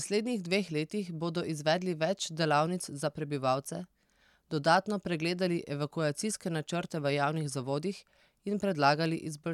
naslednjih dveh letih bodo izvedli več delavnic za prebivalce, dodatno pregledali evakuacijske načrte v javnih zavodih in predlagali